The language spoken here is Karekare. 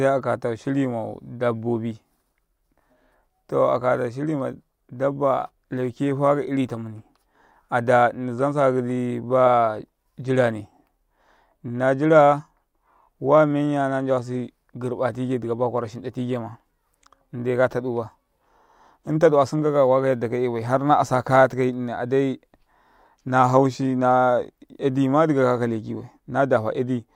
dai aka sheriman dabbobi to akata shirima dabba laukefaka irinta muni ada ndini zansaka ɡiɗi ba tabane na taba wa menya na njawasi ɡirɓatike dika ba kwarau shinɗatike indai ka tadubaya in taɗu asun kakaya kuwa ka menna dika 'yina bai harna asa kare tikaundini adai na 'yaɗi ɗika ka kale ɡibai na dafa 'yadi